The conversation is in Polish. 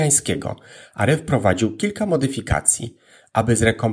juliańskiego, ale wprowadził kilka modyfikacji. Aby